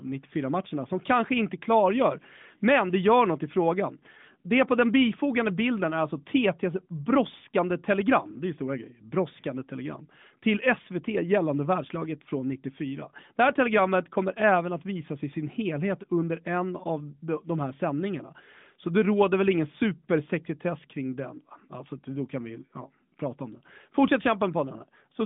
94-matcherna som kanske inte klargör, men det gör något i frågan. Det på den bifogade bilden är alltså TTs brådskande telegram, det är ju stora grejer, brådskande telegram, till SVT gällande världslaget från 94. Det här telegrammet kommer även att visas i sin helhet under en av de här sändningarna. Så det råder väl ingen supersekretess kring den. Va? Alltså då kan vi, ja prata om den. Fortsätt kämpa med podden här. Så